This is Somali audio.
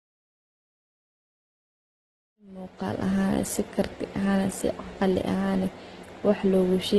lofahansinayo wax barashada si muqal ahan eh , si karti ahan eh si aqli ahan ehwax